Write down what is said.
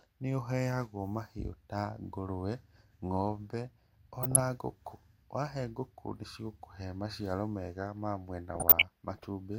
Nĩ ũheagwo mahiũ ta ngũruwe, ngombe, ona ngũkũ. Wahe ngũkũ nĩcigũkũhe maciaro mega ma mwena wa matumbĩ,